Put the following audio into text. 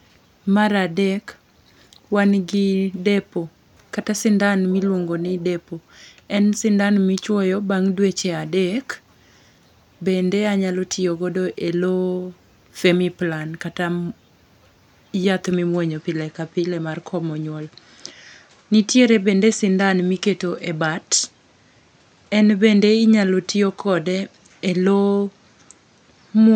. Mar adek wan gi depo kata sindan miluongo ni depo en sindan michuoyo bang' dweche adek bende anyalo tiyo godo e looo femiplan kata ayath mimuonyo pile ka pile mar komo nyuol. Nitiere bende sindan mikete bat en bende inyalo tii kode e lowo mo